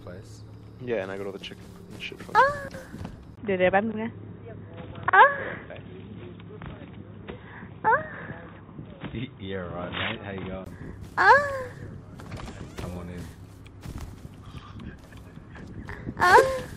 fireplace. Yeah, and I got all the chicken and shit from ah. it. Ah! yeah, right, mate. How you going? Ah. Uh, Come on in. Ah. Uh,